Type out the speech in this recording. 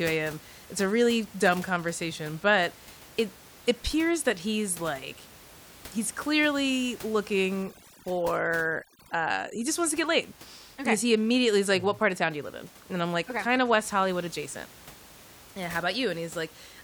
a.m. It's a really dumb conversation, but it appears that he's like he's clearly looking for uh he just wants to get laid. Because he immediately is like, "What part of town do you live in?" And I'm like, okay. "Kind of West Hollywood adjacent." Yeah, how about you? And he's like,